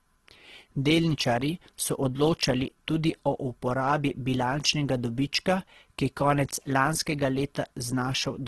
Delničarji so odločali tudi o uporabi bilančnega dobička, ki je konec lanskega leta znašal